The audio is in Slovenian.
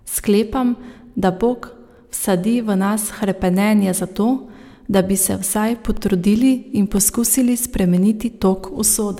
Sklepam, da Bog vsadi v nas hrepenenje zato, da bi se vsaj potrudili in poskusili spremeniti tok usode.